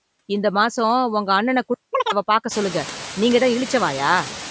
இந்த மாசம் உங்க அண்ணனை குடும்ப செலவை பார்க்க சொல்லுங்க. நீங்க தான் இளிச்சவாயா?